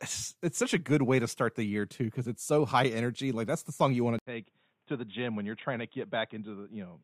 it's, it's such a good way to start the year too cuz it's so high energy. Like that's the song you want to take to the gym when you're trying to get back into the, you know,